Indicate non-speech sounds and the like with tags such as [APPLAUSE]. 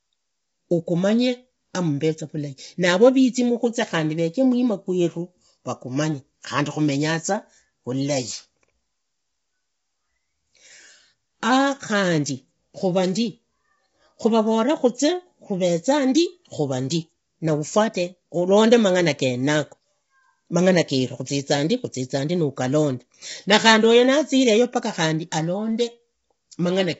ugumanye ambeza vulai, naavo vizi mukhunye veege mima gweru vugumanye khandi khumenyaza vulai. [HESITATION] khandi khura ndi khura ndi, khuvavora khuze khuveza ndi, khuva ndi namfate khulonde mangana geneyo mang'ana geru khuziza ndi na ugalonde, na khandi uyo naziveyo paka khandi alonde mangana